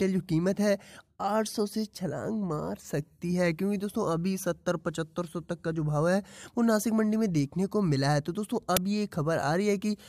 जो कीमत है 800 से छलांग मार सकती है क्योंकि दोस्तों अभी 70 पचहत्तर सौ तक का जो भाव है वो नासिक मंडी में देखने को मिला है तो दोस्तों अब ये खबर आ रही है कि